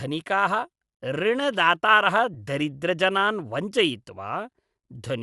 धनिकाः ऋणदातारः दरिद्रजनान् वञ्चयित्वा